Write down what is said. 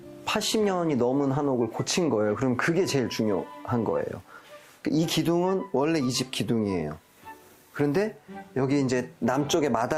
80년이 넘은 한옥을 고친 거예요. 그럼 그게 제일 중요한 거예요. 이 기둥은 원래 이 집 기둥이에요. 그런데 여기 이제 남쪽에 마당이